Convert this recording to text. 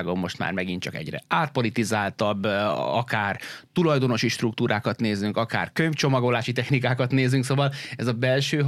most már megint csak egyre átpolitizáltabb, akár tulajdonosi struktúrákat nézünk, akár könyvcsomagolási technikákat nézünk, szóval ez a belső